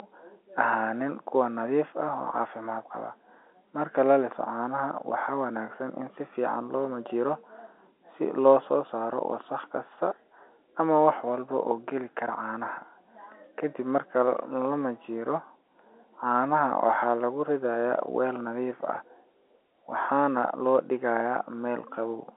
u ahaadaan kuwa nadiif ah oo caafimaad qaba. Marka la liso caanaha, waxaa wanaagsan in si fiican loo majiiro si loo saaro wasakh kasta ama walxo kale oo geli kara caanaha. Ka dib marka la majiiro, caanaha waxaa lagu ridaa weel nadiif ah, waxaana la dhigayaa meel qabow,